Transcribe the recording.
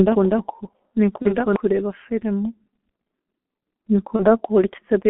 Ninkunda ku- ninkunda kureeba film, ninkunda kuhurikiza